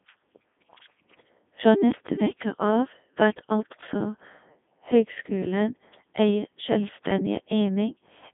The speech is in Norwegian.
Frå neste veke av vert altså høgskulen ei sjølvstendig eining,